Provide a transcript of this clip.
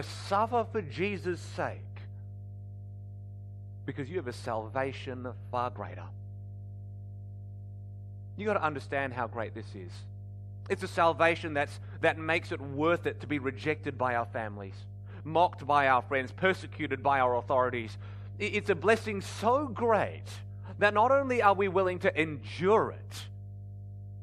suffer for Jesus' sake because you have a salvation far greater. You've got to understand how great this is. It's a salvation that's, that makes it worth it to be rejected by our families, mocked by our friends, persecuted by our authorities. It's a blessing so great that not only are we willing to endure it,